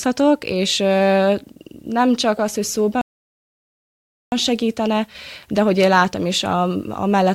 úszhatok, és ö, nem csak az, hogy szóban segítene, de hogy én látom is a, a mellettem